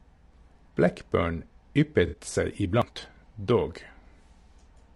Blackburn yppet seg iblant, dog.